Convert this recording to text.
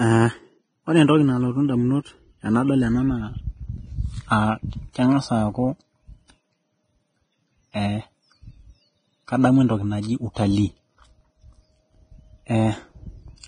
uh ore entoki nalotu indamunot tenadol ena naa uh keng'as aaku eh kadamu entoki naji utalii eh